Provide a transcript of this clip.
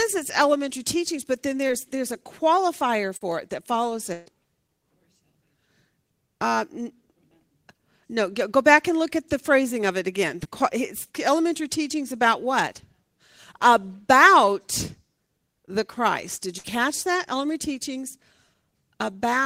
says it's elementary teachings, but then there's there's a qualifier for it that follows it. Uh, no, go, go, back and look at the phrasing of it again. The elementary teachings about what? About the Christ. Did you catch that? Elementary teachings about